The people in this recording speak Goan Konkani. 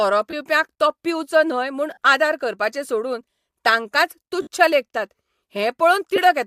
सोरो पिवप्यांक तो पिवचो न्हय म्हूण आदार करपाचें सोडून तांकांच तुच्छ लेखतात हें पळोवन तिडक येता.